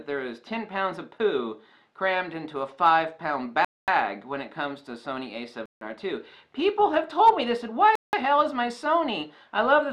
there is 10 pounds of poo crammed into a five pound bag when it comes to Sony a7R2. People have told me they said, why the hell is my Sony? I love the